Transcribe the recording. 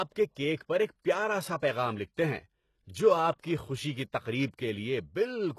آپ کے کیک پر ایک پیارا سا پیغام لکھتے ہیں جو آپ کی خوشی کی تقریب کے لیے بالکل